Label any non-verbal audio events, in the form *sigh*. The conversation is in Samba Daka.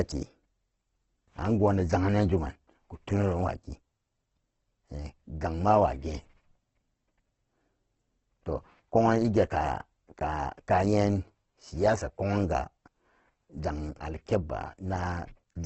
nate an gonna zannan juman kotona non kakee gan ma awagen to konnan ige ka *unintelligible* alkebba na